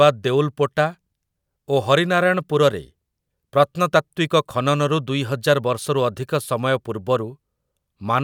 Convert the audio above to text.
ଦେଉଲପୋଟା ଏବଂ ହରିନାରାୟଣପୁରରେ ପ୍ରତ୍ନତାତ୍ତ୍ୱିକ ଖନନରୁ ଦୁଇହଜାର ବର୍ଷରୁ ଅଧିକ ସମୟ ପୂର୍ବରୁ